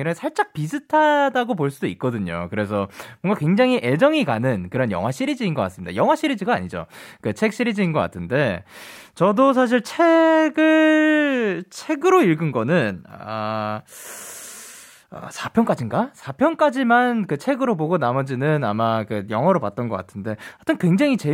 살짝 비슷하다고 볼 수도 있거든요. 그래서 뭔가 굉장히 애정이 가는 그런 영화 시리즈인 것 같습니다. 영화 시리즈가 아니죠. 그 책 시리즈인 것 같은데 저도 사실 책을 책으로 읽은 거는 아. 4편까지인가? 아, 4편까지만 그 책으로 보고 나머지는 아마 그 영어로 봤던 것 같은데 하여튼 굉장히